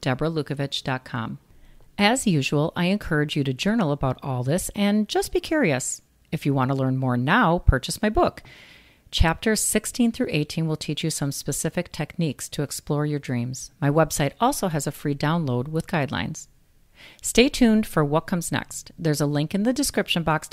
deborahlukovich.com. As usual, I encourage you to journal about all this and just be curious. If you want to learn more now, purchase my book. Chapters 16 through 18 will teach you some specific techniques to explore your dreams. My website also has a free download with guidelines. Stay tuned for what comes next. There's a link in the description box